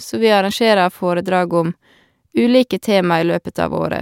Så vi arrangerer foredrag om ulike tema i løpet av året.